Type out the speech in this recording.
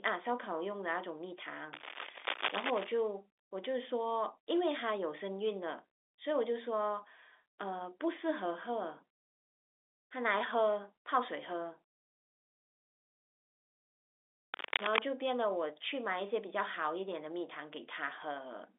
啊，烧烤用的那种蜜糖，然后我就我就说，因为她有身孕了，所以我就说。呃，不适合喝，他拿来喝泡水喝，然后就变得我去买一些比较好一点的蜜糖给他喝